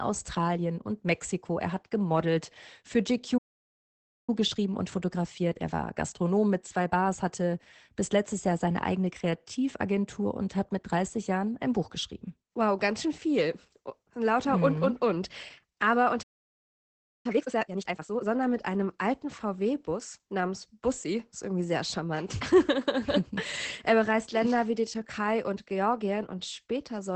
Australien und Mexiko. Er hat gemodelt, für GQ geschrieben und fotografiert. Er war Gastronom mit zwei Bars, hatte bis letztes Jahr seine eigene Kreativagentur und hat mit 30 Jahren ein Buch geschrieben. Wow, ganz schön viel. Lauter mhm. und, und, und. Aber unterwegs ist er ja nicht einfach so, sondern mit einem alten VW-Bus namens Bussi. Ist irgendwie sehr charmant. er bereist Länder wie die Türkei und Georgien und später soll